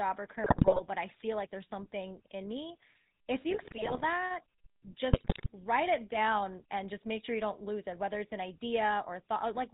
job or current role, but I feel like there's something in me. If you feel that, just write it down and just make sure you don't lose it, whether it's an idea or thought, or like